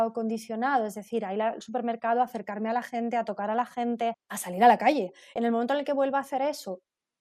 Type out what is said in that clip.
condicionado, es decir, a ir al supermercado, acercarme a la gente, a tocar a la gente, a salir a la calle, en el momento en el que vuelva a hacer eso